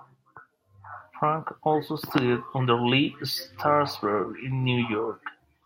Frank also studied under Lee Strasberg in New York.